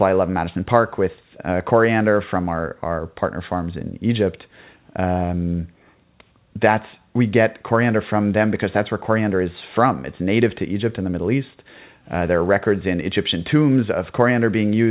11 Madison Park with uh, coriander from our, our partner farms in Egypt. Um, that's we get coriander from them because that's where coriander is from. It's native to Egypt and the Middle East. Uh, there are records in Egyptian tombs of coriander being used